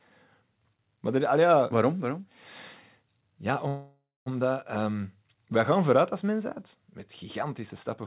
Maar al ja, Waarom? Waarom? Ja, omdat ehm, wij gaan vooruit als mensheid. Met gigantische stappen